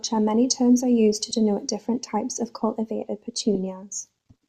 many terms are used to denote different types of cultivated petunias.